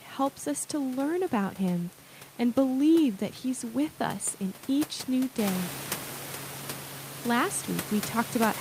helps us to learn about him and believe that he's with us in each new day. Last week, we talked about